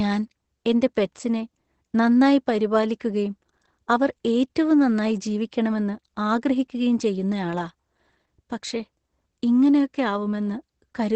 ഞാൻ എന്‍റെ പെറ്റ്സിനെ നന്നായി പരിപാലിക്കുകയും അവർ ഏറ്റവും നന്നായി ജീവിക്കണമെന്ന് ആഗ്രഹിക്കുകയും ചെയ്യുന്നയാളാ. പക്ഷേ ഇങ്ങനെയൊക്കെ ആവുമെന്ന്